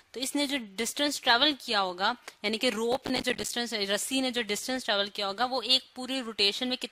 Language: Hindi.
तो इसने जो डिस्टेंस ट्रेवल किया होगा यानी कि रोप ने जो डिस्टेंस रस्सी ने जो डिस्टेंस ट्रेवल किया होगा वो एक पूरी रोटेशन में